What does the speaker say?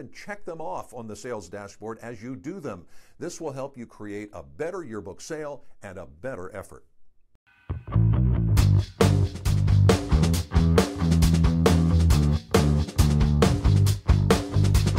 check them off on the sales dashboard as you do them. This will help you create a better yearbook sale and a better effort.